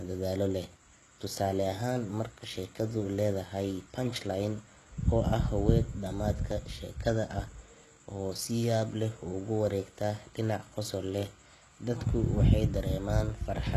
madadaalo leh tusaale ahaan marka sheekadu leedahay punchline oo ah weedh dhamaadka sheekada ah oo si yaab leh ugu wareegta dhinac qosol leh dadku waxay dareemaan farxad